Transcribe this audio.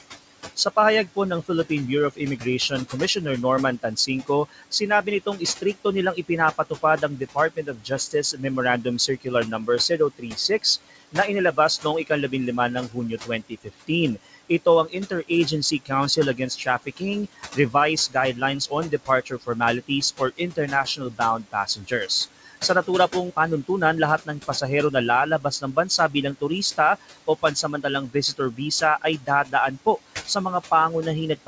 Sa pahayag po ng Philippine Bureau of Immigration Commissioner Norman Tansinko, sinabi nitong istrikto nilang ipinapatupad ang Department of Justice Memorandum Circular Number no. 036 na inilabas noong 15 ng Hunyo 2015. Ito ang Interagency Council Against Trafficking Revised Guidelines on Departure Formalities for International Bound Passengers. Sa natura pong panuntunan, lahat ng pasahero na lalabas ng bansa bilang turista o pansamantalang visitor visa ay dadaan po sa mga pangunahin at